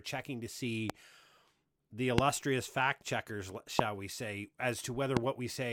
checking to see the illustrious fact checkers, shall we say, as to whether what we say